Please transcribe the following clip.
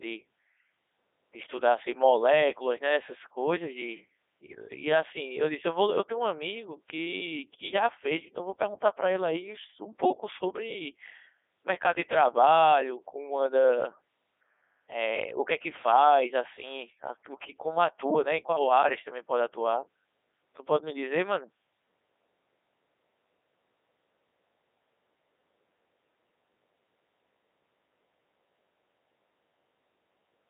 de de estudar assim, moléculas, né? Essas coisas de. E, e, assim, eu disse, eu vou, eu tenho um amigo que, que já fez, então eu vou perguntar para ele aí um pouco sobre mercado de trabalho, como anda, é, o que é que faz, assim, a- o que, como atua, né? Em qual áreas também pode atuar. Tu pode me dizer, mano?